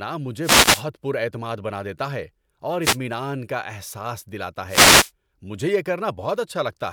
مجھے بہت پُر اعتماد بنا دیتا ہے اور اطمینان کا احساس دلاتا ہے۔ مجھے یہ کرنا بہت اچھا لگتا